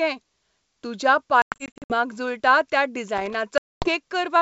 ! तुज्या पार्टी थिमाक जुळटा त्या डिजायनाचोच केक करपाक